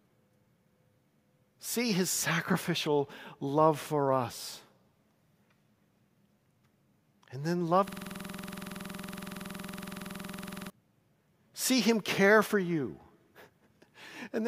See his sacrificial love for us. And then love See him care for you. And